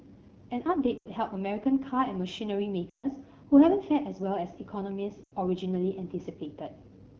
an update help American car and machinery makers who haven't fared as well as economists originally anticipated